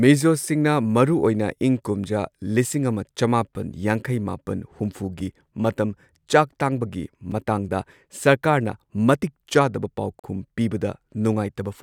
ꯃꯤꯖꯣꯁꯤꯡꯅ ꯃꯔꯨꯑꯣꯏꯅ ꯏꯪ ꯀꯨꯝꯖꯥ ꯂꯤꯁꯤꯡ ꯑꯃ ꯆꯃꯥꯄꯟ ꯌꯥꯡꯈꯩ ꯃꯥꯄꯟ ꯍꯨꯝꯐꯨꯒꯤ ꯃꯇꯝ ꯆꯥꯛ ꯇꯥꯡꯕꯒꯤ ꯃꯇꯥꯡꯗ ꯁꯔꯀꯥꯔꯅ ꯃꯇꯤꯛ ꯆꯥꯗꯕ ꯄꯥꯎꯈꯨꯝ ꯄꯤꯕꯗ ꯅꯨꯡꯉꯥꯏꯇꯕ